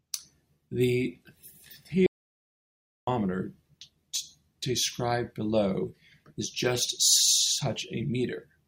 The theoretical thermometer described below is just such a meter.